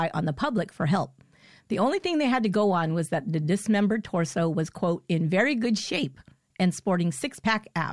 on the public for help. The only thing they had to go on was that the dismembered torso was, quote, in very good shape and sporting six pack